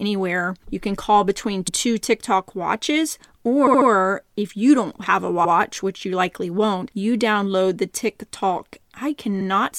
anywhere. You can call between two TickTalk watches or if you don't have a watch, which you likely won't, you download the TickTalk. I cannot